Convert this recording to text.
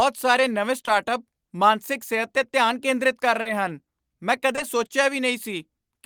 ਸਾਰੇ ਨਵੇਂ ਸਟਾਰਟਅੱਪ ਮਾਨਸਿਕ ਸਿਹਤ 'ਤੇ ਧਿਆਨ ਕੇਂਦਰਿਤ ਕਰ ਰਹੇ ਹਨ! ਮੈਂ ਕਦੇ ਸੋਚਿਆ ਵੀ ਨਹੀਂ ਸੀ